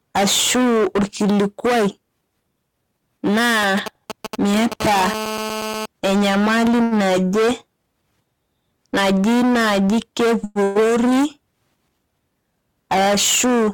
ashu orkilikwai naameeta enyamali naje , naji nai kepurori.